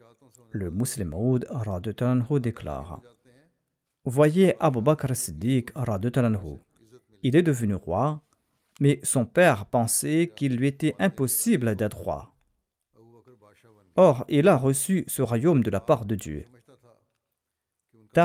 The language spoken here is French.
Le Muslim Ho déclare Voyez Abu Bakr Siddiq Il est devenu roi, mais son père pensait qu'il lui était impossible d'être roi. Or, il a reçu ce royaume de la part de Dieu.